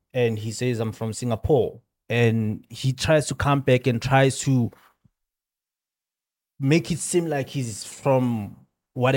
And he says, I'm from Singapore. And he tries to come back and tries to make it seem like he's from